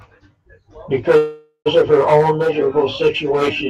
because of her own miserable situation